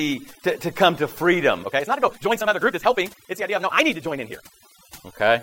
be to, to come to freedom. Okay? It's not to go join some other group that's helping. It's the idea of no, I need to join in here. Okay?